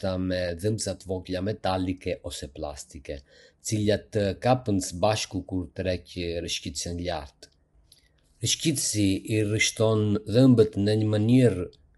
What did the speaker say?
me dhëmbëza të vogla metalike ose plastike, të cilat kapen së bashku kur tërheq rrëshqitësin lart. Rrëshqitësi i rreshton dhëmbët në mënyrë